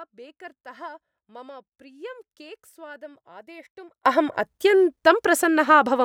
बेकर्तः मम प्रियं केक् स्वादम् आदेष्टुम् अहम् अत्यन्तं प्रसन्नः अभवम्।